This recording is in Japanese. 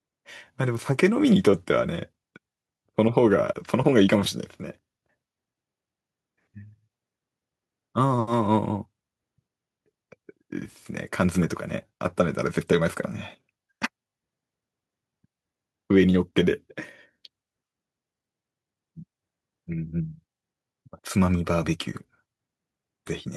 まあでも酒飲みにとってはね、その方が、その方がいいかもしれないですね。うんうんうんうん。ですね、缶詰とかね、温めたら絶対うまいですからね。上に乗っけて。うんうん。つまみバーベキュー、ぜひ